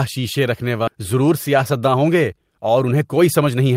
شیشے رکھنے ضرور سیاست داں ہوں گے اور انہیں کوئی سمجھ نہیں